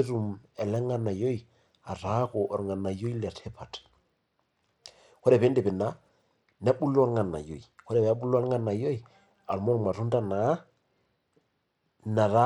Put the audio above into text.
etum ele nganayioi ataaku ornganayio letipat. ore pee idip Ina nebulu olnganayiioi, ore peebulu ornganayio amu irmatunda naa Ina taa